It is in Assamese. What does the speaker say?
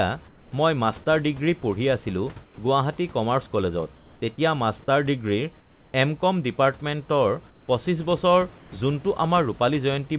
তেতিয়া মই মাষ্টাৰ ডিগ্ৰী পঢ়ি আছিলোঁ গুৱাহাটী কমাৰ্চ কলেজত তেতিয়া মাষ্টাৰ ডিগ্ৰীৰ এম কম ডিপাৰ্টমেন্টৰ পঁচিছ বছৰ যোনটো আমাৰ ৰূপালী জয়ন্তী